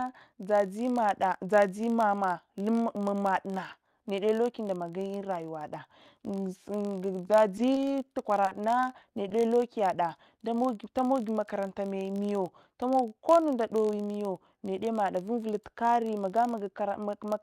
tdatzi made dazi mama mammade niche luck magai un rayuwada, dzadzi takwarada niche luckiyada tumogi makarantamiyo niche maɗɗa urvulatu kari magamaga